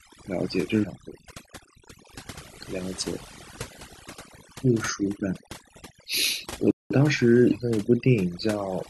了解，就长，对吧？了解，救赎感。我当时像有部电影叫